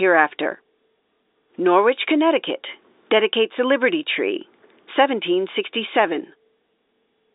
hereafter. Norwich, Connecticut, dedicates a Liberty tree, 1767.